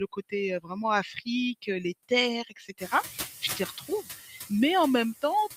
le côté euh, vraiment Afrique, euh, les terres, etc. Tu t'y retrouves, mais en même temps,